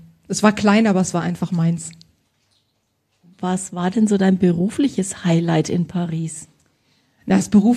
Es war klein, aber es war einfach meins. Was war denn so dein berufliches Highlight in Paris? Das berufliche